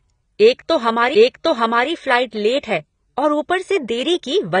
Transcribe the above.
एक तो हमारी फ़्लाइट लेट है और ऊपर से देरी की